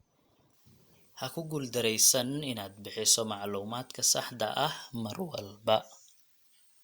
Ha ku guuldareysan inaad bixiso macluumaadka saxda ah mar walba.